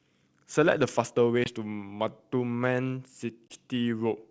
select the fastest way to Muthuraman Chetty Road